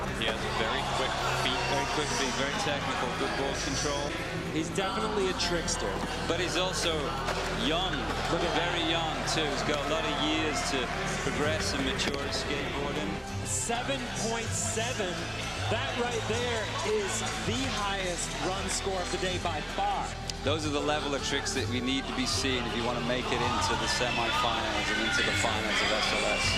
He has very quick feet, very quick feet, very technical, good ball control. He's definitely a trickster. But he's also young, Look at very that. young too. He's got a lot of years to progress and mature skateboarding. 7.7 that right there is the highest run score of the day by far those are the level of tricks that we need to be seeing if you want to make it into the semifinals and into the finals of SLS.